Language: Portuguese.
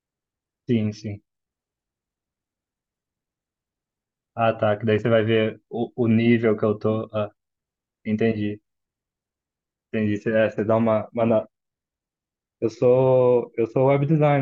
Sim, sim. Ah, tá. Que daí você vai ver o, o nível que eu tô. Ah, entendi. Entendi. Você, é, você dá uma, uma. na- Eu sou, eu sou web designer.